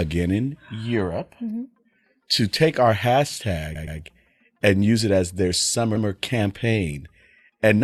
again in Europe, mm-hmm. to take our hashtag and use it as their summer campaign and